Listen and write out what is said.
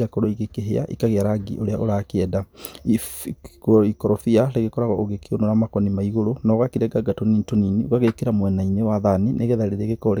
igakorwo igĩkĩhĩa ikagĩa rangi ũrĩa ũrakĩenda. Ikorobia rĩgĩkoragwo ũgĩkĩũnũra makoni ma igũrũ na ũgakĩrenganga tũ nini tũ nini, ũgekĩra mwena-inĩ wa thani. Nĩ getha rĩgĩkorwo